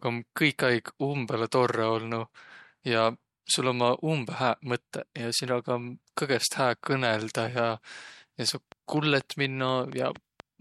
om kõikaig umbõlõ torrõ olnuq ja sul ummaq umbõlõ hääq mõttõq. Ja sinoga om kõgõst hää kõnõldaq ja saq kullõt minno ja